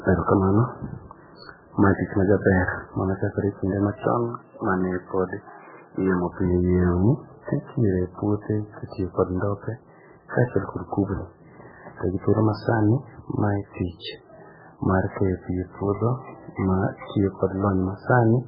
Erokamano. Ma tich majaber manochakore kinde machon mane pod yiemo piny yieuni tikire puothe kitiyo kod ndope kachiel kod kubni. To githuolo masani mae tich mar keyo pii e puodho ma tiyo kod lony masani